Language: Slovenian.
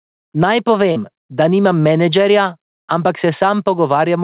Naj povem, da nimam menedžerja, ampak se sam pogovarjam